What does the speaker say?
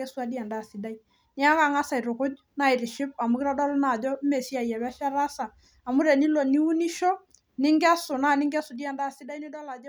katekesua dii endaa sidai. Neaku ang'as aitukuj naitiship amu keitodolu naajo meesiai epesho ataasa amu tenilo niunisho ninkesu naa ninkesu dii endaa sidai nidol ajo